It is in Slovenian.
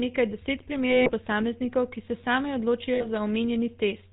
nekaj deset primerov posameznikov, ki se sami odločijo za omenjeni test.